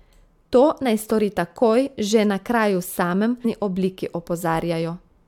To naj stori takoj, že na kraju samem, obliki, opozarjajo.